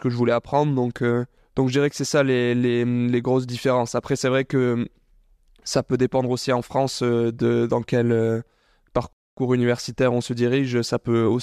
que je voulais apprendre. Donc, euh, donc je dirais que c'est ça les, grosses différences. Après, c'est vrai que ça peut dépendre aussi en France euh, de dans quel parcours universitaire on se dirige. Ça peut aussi